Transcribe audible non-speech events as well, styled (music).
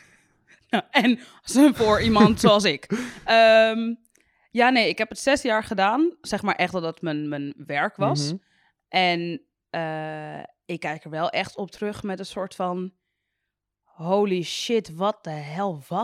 (laughs) nou, en voor iemand (laughs) zoals ik. Ehm, ja, nee, ik heb het zes jaar gedaan. Zeg maar echt dat dat mijn, mijn werk was. Mhm. En eh, ik kijk er wel echt op terug met een soort van... Holy shit, wat de hel was